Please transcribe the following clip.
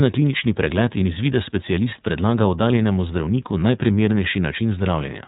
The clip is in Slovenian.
na klinični pregled in izvide specialist predlaga oddaljenemu zdravniku najprimernejši način zdravljenja.